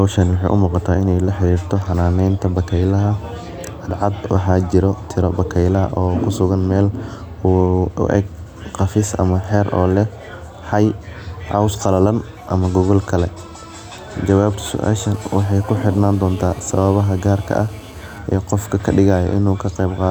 hoshan waxee u muqata in ee laxirirto calamenta bakeylaha waxaa jiro tiro bakeylo oo kusugan meel qafis ah ama heer oo leh cos qalalan ama gogol kale jawabta suashan waxee ku xirnan kartaa qofka kadigayo